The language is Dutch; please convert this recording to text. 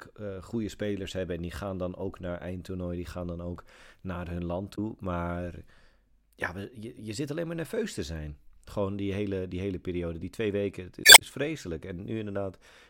goede spelers hebben. En die gaan dan ook naar eindtoernooi, die gaan dan ook naar hun land toe. Maar ja, je, je zit alleen maar nerveus te zijn. Gewoon die hele, die hele periode, die twee weken, het is, is vreselijk. En nu inderdaad,